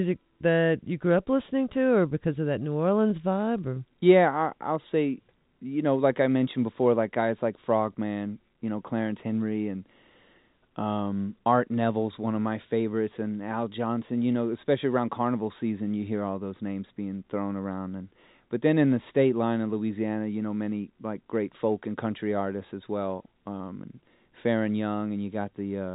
music that you grew up listening to, or because of that New Orleans vibe? Or yeah, I, will say, you know, like I mentioned before, like guys like Frogman, you know, Clarence Henry, and um, Art Neville's one of my favorites, and Al Johnson. You know, especially around Carnival season, you hear all those names being thrown around, and but then in the state line of Louisiana, you know, many like great folk and country artists as well, um, and Faron Young, and you got the uh,